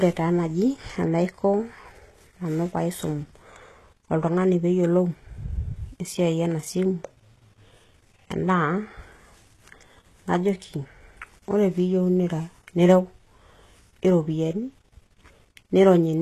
ore taa naaji enaiko nanu pee aisum oltungani pee eyiolou, esiai ena simu. naa najoki. ore pee iyieu nireu iropiyiani, nirony ene